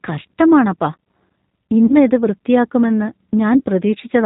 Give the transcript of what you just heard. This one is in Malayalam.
കഷ്ടമാണപ്പാ. ഇന്ന് ഇത് വൃത്തിയാക്കുമെന്ന് ഞാൻ പ്രതീക്ഷിച്ചതാ.